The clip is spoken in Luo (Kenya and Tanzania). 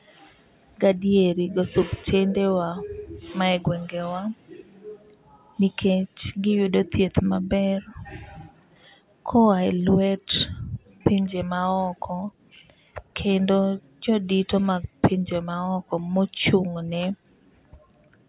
gadier gi osuptende wa ma e gwenge wa nikech giyudo thieth maber koa e lwet pinje ma oko. Kendo jodito mag pinje ma oko mochung' ne